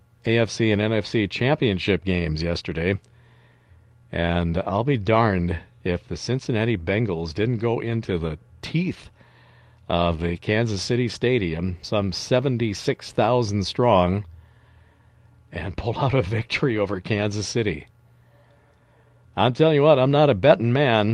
AFC and NFC championship games yesterday. And I'll be darned if the Cincinnati Bengals didn't go into the teeth of the Kansas City Stadium, some 76,000 strong, and pull out a victory over Kansas City. I'm telling you what, I'm not a betting man,